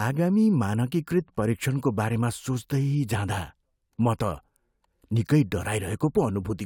आगामी मानकीकृत परीक्षणको बारेमा सोच्दै जाँदा म त निकै डराइरहेको पो अनुभूति